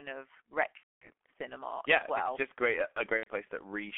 of retro cinema. Yeah, well. it's just great a great place that